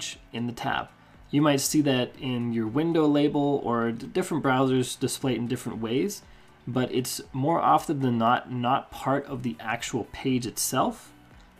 in the tab. You might see that in your window label or different browsers display it in different ways but it's more often than not not part of the actual page itself.